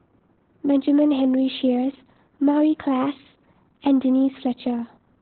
Benjamin Henry Sheares Mary Klass and Denise Fletcher